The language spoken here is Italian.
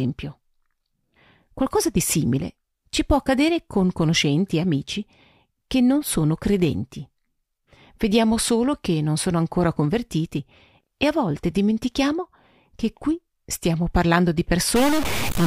esempio. Qualcosa di simile ci può accadere con conoscenti e amici che non sono credenti. Vediamo solo che non sono ancora convertiti e a volte dimentichiamo che qui Stiamo parlando di persone e